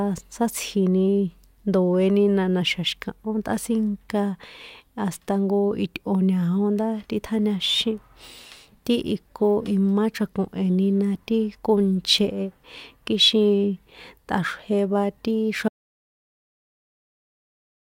sátsji̱ni ndo̱eni na na̱xa̱ xi̱kahó tꞌátsinka hasta nko itꞌo̱ ña̱o ndá tꞌiṭjáñaxin, ti iko imá chrako̱heni na ti konche e, kixin tꞌaxrje va ti